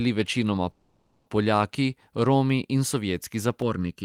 bili večinoma Poljaki, Romi in sovjetski zaporniki.